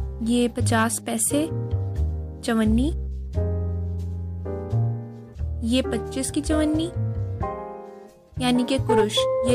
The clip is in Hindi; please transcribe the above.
ये पचास पैसे चवन्नी ये पच्चीस की चवन्नी यानी कि कुरुश ये